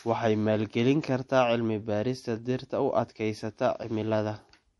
Waxay maalgelin kartaa cilmi-baarista dhirta u adkaysata cimilada.